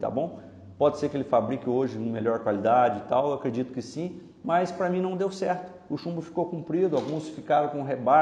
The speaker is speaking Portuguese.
tá bom? Pode ser que ele fabrique hoje em melhor qualidade e tal, eu acredito que sim, mas para mim não deu certo. O chumbo ficou comprido, alguns ficaram com rebarba,